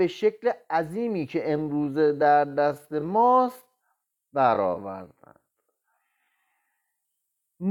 شکل عظیمی که امروزه در دست ماست برآوردند